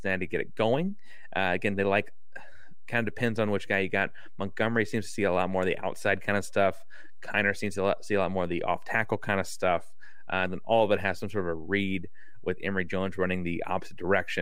Cincinnati to get it going. Uh, again, they like kind of depends on which guy you got. Montgomery seems to see a lot more of the outside kind of stuff. Kiner seems to see a lot more of the off tackle kind of stuff. Uh, then all of it has some sort of a read with Emory Jones running the opposite direction.